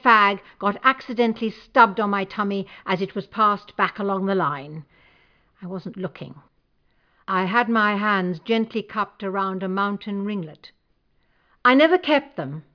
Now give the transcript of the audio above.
fag got accidentally stubbed on my tummy as it was passed back along the line. I wasn't looking. I had my hands gently cupped around a mountain ringlet. I never kept them,